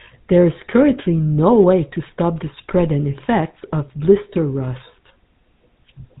There is currently no way to stop the spread and effects of blister rust.